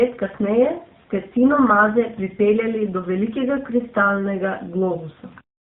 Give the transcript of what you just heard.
let kasneje ste Tino Maze pripeljali do velikega kristalnega globusa.